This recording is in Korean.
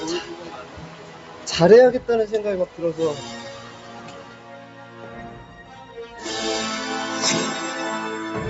잘해야겠다는 생각이 막 들어서